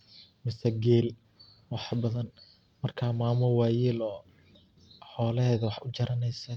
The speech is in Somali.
mase gel, marka mamo wayel oo coskeeda iska jaraneyso,